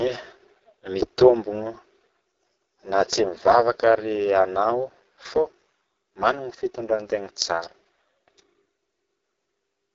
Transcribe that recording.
e mitombogno na tsy mivavaka ary ianao fao managna fitondrategna tsara